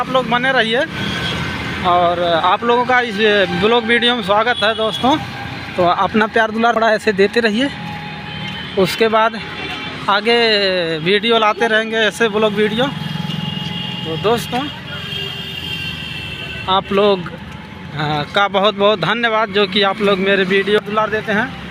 आप लोग बने रहिए और आप लोगों का इस ब्लॉग वीडियो में स्वागत है दोस्तों तो अपना प्यार दुलार मोड़ा ऐसे देते रहिए उसके बाद आगे वीडियो लाते रहेंगे ऐसे ब्लॉग वीडियो तो दोस्तों आप लोग का बहुत बहुत धन्यवाद जो कि आप लोग मेरे वीडियो दुलार देते हैं